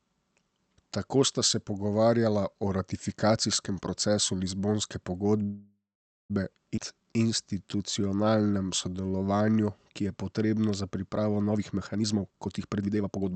Tako sta se pogovarjala o ratifikacijskem procesu Lizbonske pogodbe medinstitucionalnem sodelovanju, ki je potrebno za pripravo novih mehanizmov, kot jih predvideva pogodba.